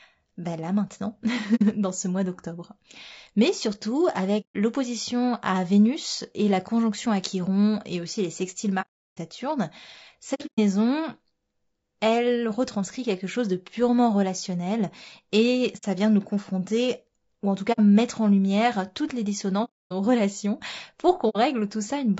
ben là maintenant, dans ce mois d'octobre. Mais surtout, avec l'opposition à Vénus et la conjonction à Chiron et aussi les sextiles Mars Saturne, cette lunaison, elle retranscrit quelque chose de purement relationnel et ça vient nous confronter ou en tout cas mettre en lumière toutes les dissonances nos relations pour qu'on règle tout ça une